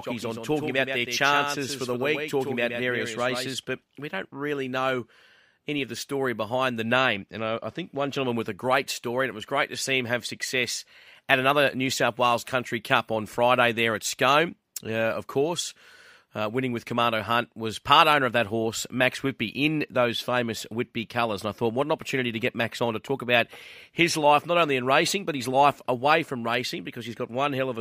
jockeys on talking about their chances for the week, talking about various races, but we don't really know any of the story behind the name. And I, I, think one gentleman with a great story, and it was great to see him have success at another New South Wales Country Cup on Friday there at Scone, uh, of course uh, winning with Commando Hunt, was part owner of that horse, Max Whitby, in those famous Whitby colours. And I thought, what an opportunity to get Max on to talk about his life, not only in racing, but his life away from racing, because he's got one hell of a